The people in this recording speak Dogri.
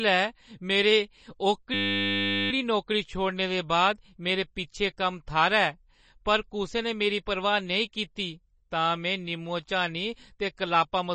मेरे ओह्‌कड़ी नौकरी छोड़ने दे बाद मेरे पिछले कम्म थाह्‌रै पर कुसै ने मेरी परवाह् नेईं कीती तां में निम्मो-झानी ते कलापा